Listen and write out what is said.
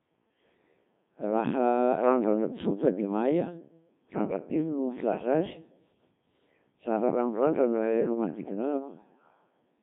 Raha randrana tsotra dia mahay aho. Randran-telo no filaza azy. Zara raha mirandrana ireo manodidina ahako.